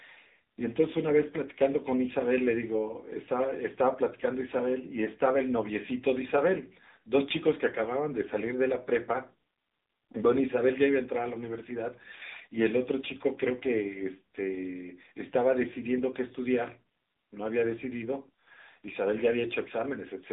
Y entonces una vez platicando con Isabel, le digo, estaba, estaba platicando Isabel y estaba el noviecito de Isabel, dos chicos que acababan de salir de la prepa. Bueno, Isabel ya iba a entrar a la universidad y el otro chico creo que este, estaba decidiendo qué estudiar, no había decidido. Isabel ya había hecho exámenes, etcétera,